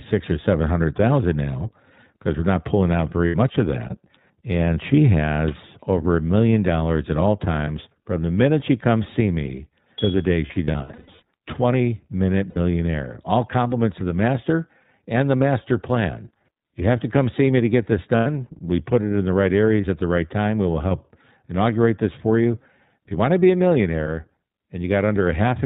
six or 700,000 now, because we're not pulling out very much of that. And she has over a million dollars at all times from the minute she comes see me to the day she dies. 20 minute millionaire. All compliments of the master and the master plan. You have to come see me to get this done. We put it in the right areas at the right time. We will help inaugurate this for you. If you want to be a millionaire and you got under a half a